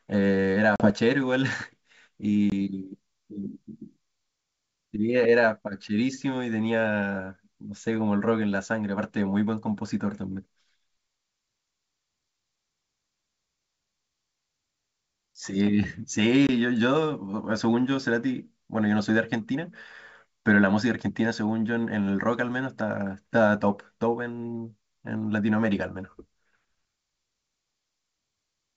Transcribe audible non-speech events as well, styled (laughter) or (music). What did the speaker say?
eh, era fachero igual, (laughs) y, y- y era facherísimo y tenía, no sé, como el rock en la sangre, aparte, muy buen compositor también. Sí, sí, yo, yo, bueno, según yo, Cerati, bueno, yo no soy de Argentina, pero la música argentina, según yo, en, en el rock al menos, está, está top, top en, en Latinoamérica al menos.